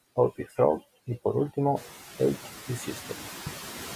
"Out Is Through" y por último "Eight Easy Steps".